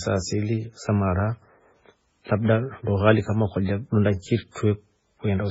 sa asili sa mara. labda ihali ukalolya kidonda chi kiktwe ukeenda